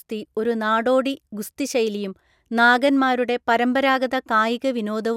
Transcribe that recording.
ഗുസ്തി ഒരു നാടോടി ഗുസ്തിശൈലിയും നാഗന്മാരുടെ പരമ്പരാഗത കായിക വിനോദവുമാണ്.